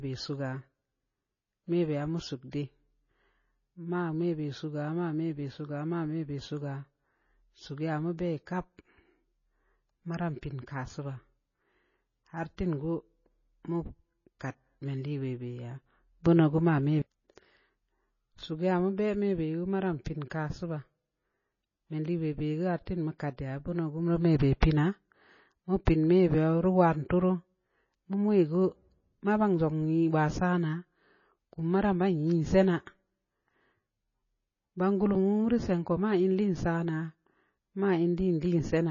su ga me bia me sackəə ma me bə suuga sugia mbə kap maram pəən ka suuba har bən gue mu kat mun də bebe ya'a buna gue ma me suugia mbə mə maram piinka suuba mendə bəba ngaee eiin ma kat ya bunugue me bə pəəna umpin məbə wan tuuru mumuye gae ma gban jang gba sa'ana kum ma ranbai yel səna gban glun wuruson kuma ii lə sa ana ma ye dəndən sa'ana